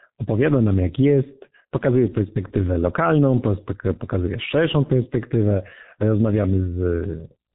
opowiada nam jak jest, pokazuje perspektywę lokalną, pokazuje szerszą perspektywę, rozmawiamy z e,